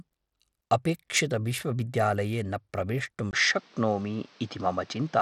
अपेक्षितविश्वविद्यालये न प्रवेष्टुं शक्नोमि इति मम चिन्ता